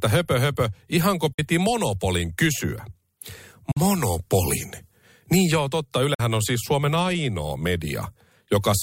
että höpö höpö, ihanko piti monopolin kysyä? Monopolin? Niin joo, totta, Ylehän on siis Suomen ainoa media, joka